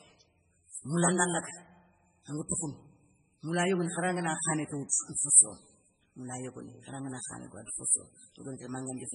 moula nda laga, an tokhounou, moula yogoni khara ngana khamé ké woutou anti fo sirono, moula yogoni khara ngana khamé ké woutou anti fo sirono, yogoni tél manga ndiofé